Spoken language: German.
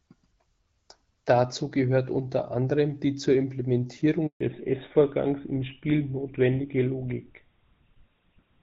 Dazu gehört unter anderem die zur Implementierung des Ess-Vorgangs im Spiel notwendige Logik.